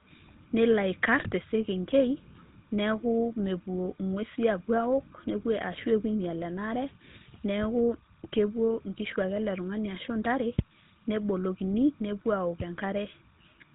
,neloaikar te senkenkei niaku mepuo ingwesi apuo aaok ashu epuoainyialenaaare niaku kepuo inkishu ake ashu intare ele tungani nebolokini nepuo aok enkare.